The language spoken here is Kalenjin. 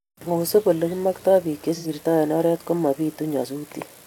ngosuup olegimoktoi biik chesirtoi eng oret komabitu nyasusiet